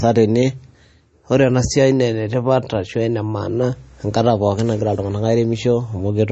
aasa tene. Ore ena siai nee ene tipat ashu ene maana enkata pookin nagira iltung'anak airemisho amu ketum